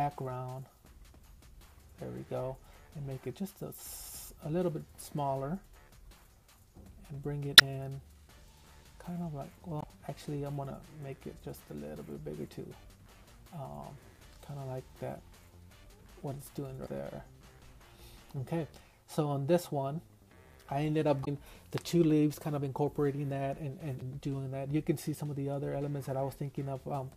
background. There we go. And make it just a, a little bit smaller and bring it in kind of like, well, actually I'm going to make it just a little bit bigger too. Um, kind of like that, what it's doing there. Okay, so on this one, I ended up the two leaves, kind of incorporating that and, and, and doing that. You can see some of the other elements that I was thinking of, um,